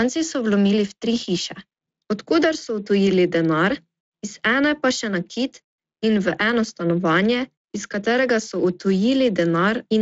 so vlomili v tri hiše, od koder so odtujili denar, iz ene pa še nakit, in v eno stanovanje, iz katerega so odtujili denar in